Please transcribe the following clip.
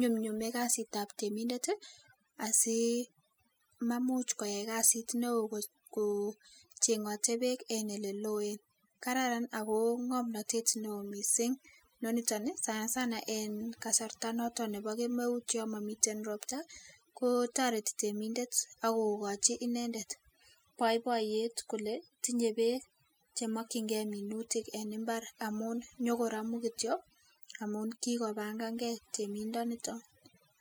inyumnyume kasitab temindet asimamuch koyai kasit neo kochengote beek en oleloen. Kararan ago ngomnatet neo mising inoniton sanasana en kasarta noto nebo kemeut yomomite ropta, kotoreti temindet ak kogochi inendet boiboiyet kole tinye beek che mokyinge minutik en imbar amun nyokoramu kityo amun kikobangange temindonito.